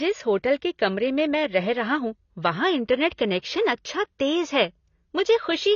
जिस होटल के कमरे में मैं रह रहा हूँ, वहां इंटरनेट कनेक्शन अच्छा तेज है। मुझे खुशी